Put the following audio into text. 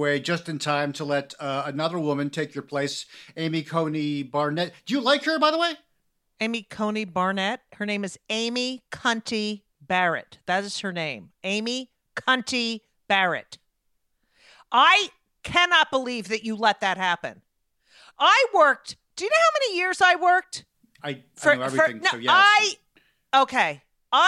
away just in time to let uh, another woman take your place, Amy Coney Barrett. Do you like her, by the way? Amy Coney Barrett. Her name is Amy Cunty Barrett. That is her name. Amy Cunty Barrett. I cannot believe that you let that happen. I worked. Do you know how many years I worked? I, for, I know everything. For, no, so yes. I okay. I